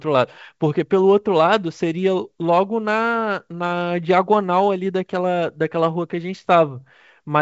lado. Porque pelo outro lado seria logo na, na diagonal ali daquela, daquela rua que a gente estava. Mas